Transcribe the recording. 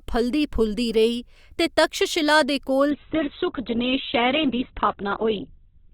फलदी फुलदी रेही ते तक्षशिला दे कोल सिरसुख जनेह् शैह्‌‌‌रें दी स्थापना होई।